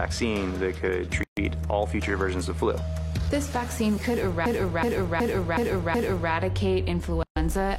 vaccine that could treat all future versions of flu. This vaccine could eradicate influenza